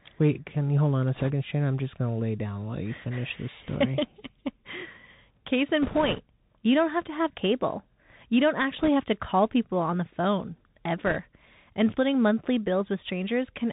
Wait, can you hold on a second, Shane? I'm just going to lay down while you finish this story. Case in point, you don't have to have cable. You don't actually have to call people on the phone, ever. And splitting monthly bills with strangers can